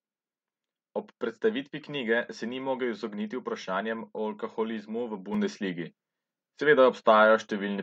Ob predstavitvi knjige se ni mogel izogniti vprašanjem o alkoholizmu v bundesligi: "Seveda obstajajo številni